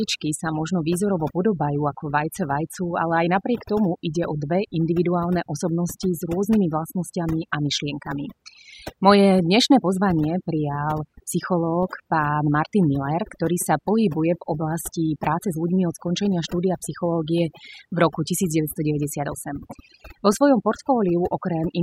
dvojičky sa možno výzorovo podobajú ako vajce vajcu, ale aj napriek tomu ide o dve individuálne osobnosti s rôznymi vlastnosťami a myšlienkami. Moje dnešné pozvanie prijal psychológ pán Martin Miller, ktorý sa pohybuje v oblasti práce s ľuďmi od skončenia štúdia psychológie v roku 1998. Vo svojom portfóliu okrem